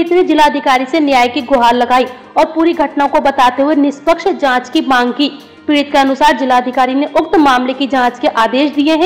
ने जिलाधिकारी से न्याय की गुहार लगाई और पूरी घटना को बताते हुए निष्पक्ष जाँच की मांग की पीड़ित के अनुसार जिलाधिकारी ने उक्त मामले की जाँच के आदेश दिए हैं